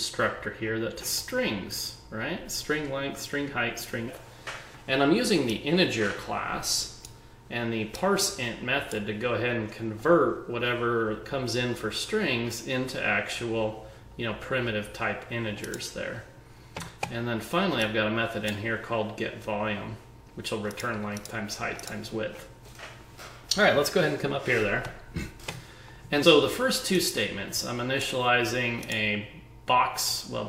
constructor here that takes strings, right? String length, string height, string width. And I'm using the integer class and the parseInt method to go ahead and convert whatever comes in for strings into actual, you know, primitive type integers there. And then finally, I've got a method in here called getVolume which will return length times height times width. All right, let's go ahead and come up here there. And so the first two statements, I'm initializing a box, well,